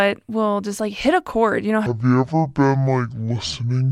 will just like hit a chord. You know, have you ever been like listening